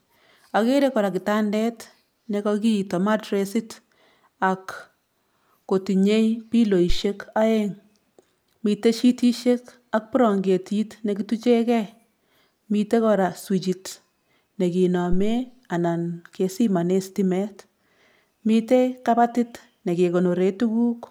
Akere kora kitandet nekakiito martesit ak kotinye piloishek oeng. Mitei shitishek ak buranketit nekituchekei. Mite kora swichit nekinome anan kesimone stimet. Mite kabatit nekekonore tuguk